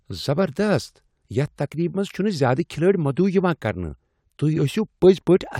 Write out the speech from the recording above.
زبردست! یتھ تقریبہ منٛز چھنہٕ زیادٕ کھلٲڑۍ مدعو یوان کرنہٕ۔ تُہۍ ٲسیو پٔزۍ پٲٹھۍ